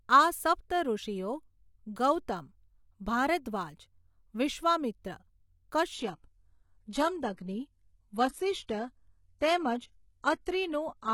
આ સપ્ત ઋષિઓ ગૌતમ, ભારદ્વાજ, વિશ્વામિત્ર, કશ્યપ, જમદગ્નિ વશિષ્ટ તેમજ અત્રિનું